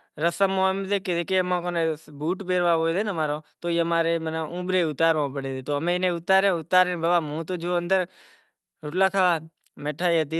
سیں جیکے اماں کنے بوٹ پہراواے واڑو ہوسے تو میں